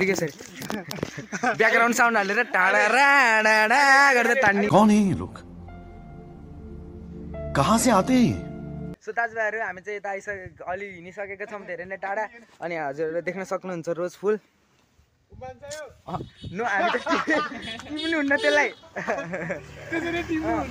यसरी background sound हालेर टाढा राडा गर्दै तान्ने कौन कहाँ से आते सो दाजुभाइहरू हामी चाहिँ यता आइसके अलि हिँडिसकेका छौँ धेरै नै टाढा अनि हजुरहरूले देख्न सक्नुहुन्छ रोज फुल नो हामी त टिप्नुहुन्न त्यसलाई